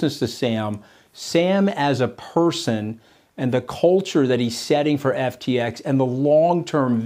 to Sam, Sam as a person, and the culture that he's setting for FTX and the long term